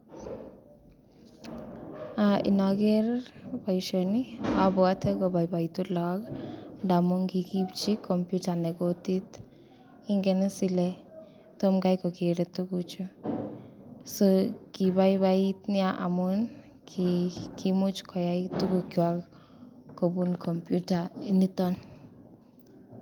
Inaker baishoni abwate kobaibaitun lagok ndamun kikibchi computa nekotit Ingen is Kole Tom Gai kokere tuguk Chu so kobaibait nei amun kimuch koyai tuguk chwak kobun computa initon